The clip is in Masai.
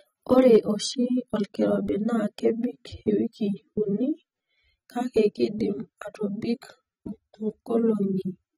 ore oshi olkirobi na kebik iwiki uni kake kindim atobik ingologi